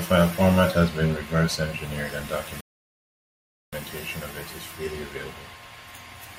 file format has been reverse-engineered and documentation of it is freely available.